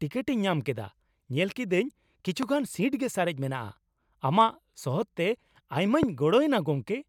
ᱴᱤᱠᱤᱴᱤᱧ ᱧᱟᱢ ᱠᱮᱫᱟ ᱾ ᱧᱮᱞ ᱠᱤᱫᱟᱹᱧ ᱠᱤᱪᱷᱩᱜᱟᱱ ᱥᱤᱴ ᱜᱮ ᱥᱟᱨᱮᱡ ᱢᱮᱱᱟᱜᱼᱟ ᱾ ᱟᱢᱟᱜ ᱥᱚᱦᱚᱫᱛᱮ ᱟᱭᱢᱟᱧ ᱜᱚᱲᱚᱭᱮᱱᱟ ᱜᱚᱢᱠᱮ ᱾